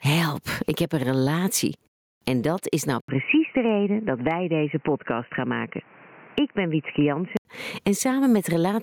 help, ik heb een relatie. En dat is nou precies de reden dat wij deze podcast gaan maken. Ik ben Wietske Jansen en samen met